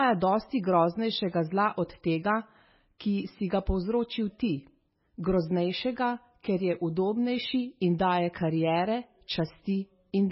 dosti groznejšega zla od tega, ki si ga povzročil ti, groznejšega, ker je udobnejši in daje kariere, časti in